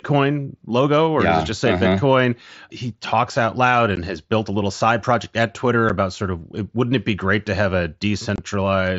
Bitcoin logo, or yeah, does it just say uh-huh. Bitcoin? He talks out loud and has built a little side project at Twitter about sort of wouldn't it be great to have a decentralized